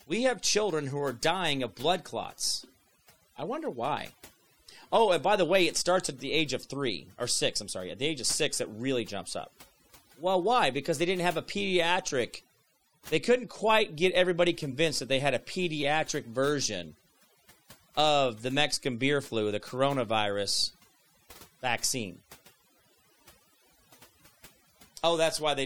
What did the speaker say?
We have children who are dying of blood clots. I wonder why. Oh, and by the way, it starts at the age of three or six. I'm sorry, at the age of six, it really jumps up. Well, why? Because they didn't have a pediatric. They couldn't quite get everybody convinced that they had a pediatric version of the Mexican beer flu, the coronavirus vaccine. Oh, that's why they